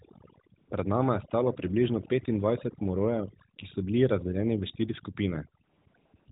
Pred nama je stalo približno petindvajset morojev, ki so bili razdeljeni v štiri skupine.